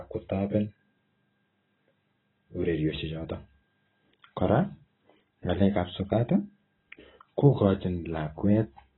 abkotopen urerioshe choton kora ngalekab sokat kokochin lakwet